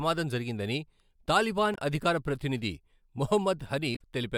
ప్రమాదం జరిగిందని తాలిబాన్ అధికార ప్రతినిధి ముహమ్మద్ హనీఫ్ తెలిపారు.